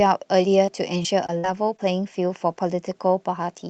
out earlier to ensure a level playing field for political parties